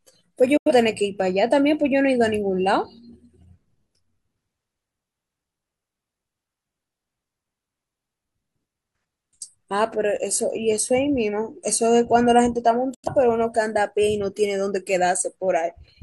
Pues yo tener que ir para allá también, pues yo no he ido a ningún lado. Ah, pero eso, y eso ahí mismo, eso es cuando la gente está montada, pero uno que anda a pie y no tiene dónde quedarse por ahí.